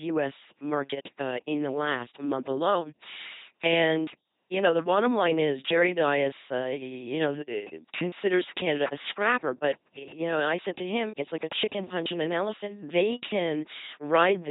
U.S. market uh, in the last month alone, and you know, the bottom line is Jerry Dias, uh, you know, uh, considers Canada a scrapper. But, you know, I said to him, it's like a chicken punching an elephant. They can ride